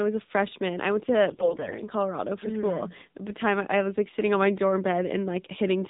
was a freshman, I went to Boulder in Colorado for mm-hmm. school. By mm. the time I, I was like sitting on my dorm bed and like hitting